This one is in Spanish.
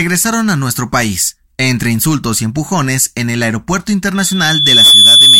regresaron a nuestro país, entre insultos y empujones en el Aeropuerto Internacional de la Ciudad de